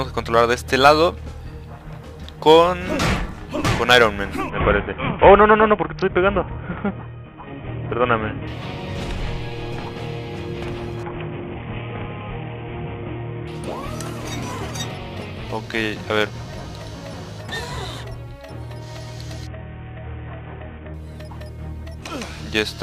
que controlar de este lado. Con... Con Iron Man, me parece. Oh, no, no, no, no, porque estoy pegando. Perdóname. Ok, a ver. Ya está.